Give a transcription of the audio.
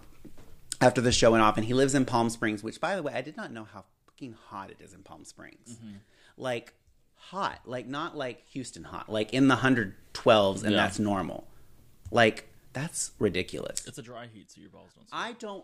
after the show went off, and he lives in Palm Springs, which by the way I did not know how fucking hot it is in Palm Springs, mm-hmm. like hot, like not like Houston hot, like in the 112s, and yeah. that's normal. Like that's ridiculous. It's a dry heat, so your balls don't. Sweat. I don't.